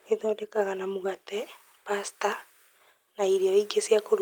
ĩthondekaga na mũgate ,pasta na irio ingĩ ciakũrugwo